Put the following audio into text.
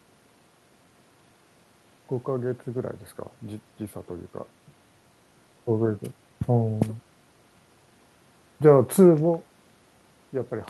5ヶ月ぐらいですか。じ、時差というか。5ヶ月。うん。じゃあ、2もやっぱり